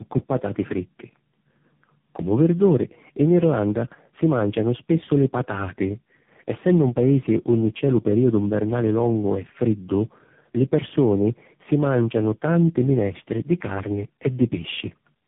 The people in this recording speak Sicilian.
cu patati fritti. Comu virduri, in Irlanda si màncianu spissu li patati. Essennu un paisi unni c’è lu perìodu nvernali longu e friddu, li pirsuni si màncianu tanti minestri di carni o di pisci.